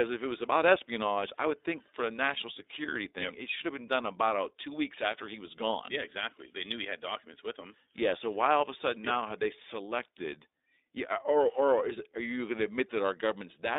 yep. if it was about espionage, I would think for a national security thing, yep. it should have been done about uh, two weeks after he was gone. Yeah, exactly. They knew he had documents with him. Yeah. So why all of a sudden yeah. now have they selected? Yeah, or or is, are you going to admit that our government's that